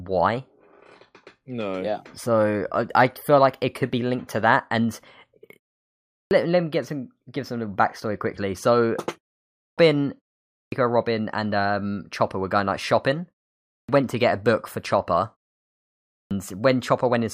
why. No. Yeah. So I, I feel like it could be linked to that. And let, let me get some give some little backstory quickly. So Robin Nico Robin and um, Chopper were going like shopping. went to get a book for Chopper, and when Chopper went